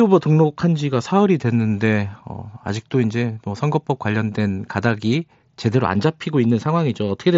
등록한 지가 사흘이 됐는데 어, 아직도 이제 뭐 선거법 관련된 가닥이 제대로 안 잡히고 있는 상황이죠. 어떻게